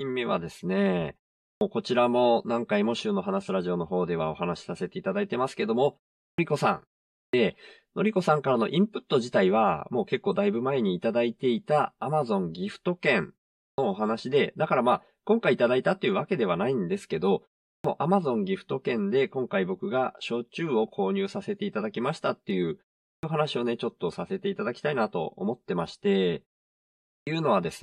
人目はですね、もうこちらも何回も週の話すラジオの方ではお話しさせていただいてますけども、りこさん。で、のりこさんからのインプット自体は、もう結構だいぶ前にいただいていた Amazon ギフト券のお話で、だからまあ、今回いただいたっていうわけではないんですけど、その Amazon ギフト券で今回僕が焼酎を購入させていただきましたっていう、そう話をね、ちょっとさせていただきたいなと思ってまして、っていうのはです